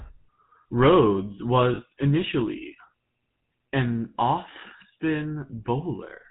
Rhodes was initially an off spin bowler.